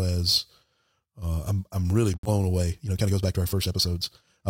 as uh, I'm I'm really blown away. You know, it kind of goes back to our first episodes. I'm